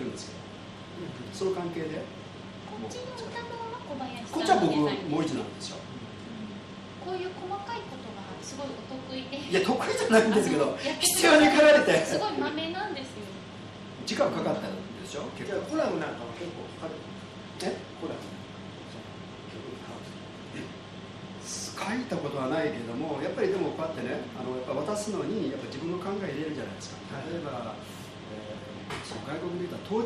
るんですけど、うん、その関係でこっちの歌のは小林さんこっちは僕もう一度なんですよ、こういう細かいことがすごいお得意でいや得意じゃないんですけど必要に駆られてすごいまめなんですよ時間かかったんでしょ結構コラムなんかは結構かかるえコラム書いたことはないけれどもやっぱりでもこうやってねあのやっぱ渡すのにやっぱ自分の考え入れるじゃないですか例えば、えー、その外国で言ったら統治